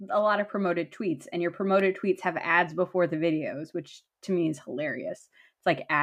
a lot of promoted tweets, and your promoted tweets have ads before the videos, which to me is hilarious. It's like ad